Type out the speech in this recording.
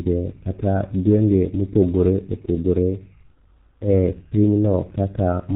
kata gwenge mopogore opogore e pinyno kaka